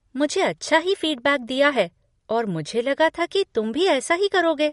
मुझे अच्छा ही फीडबैक दिया है और मुझे लगा था तुम भी ऐसा ही करोगे।